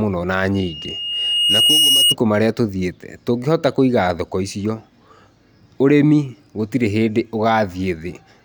na nyingĩ na kogũo matũkũ marĩa tũthiĩte tũngĩhota kũiga thoko icio ũrĩmi gũtirĩ hindi ũgathiĩ thĩ